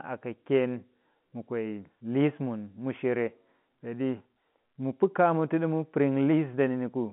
a kɨkyeen mu kwee liis mun mushere. Peeɗi mu pɨ kaa mu ti ɗimu piring liis ndeni ni ku